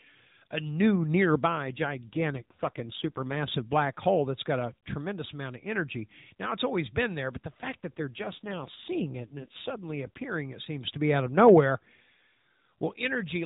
a new nearby gigantic fucking supermassive black hole that's got a tremendous amount of energy. Now it's always been there, but the fact that they're just now seeing it and it's suddenly appearing, it seems to be out of nowhere. Well, energy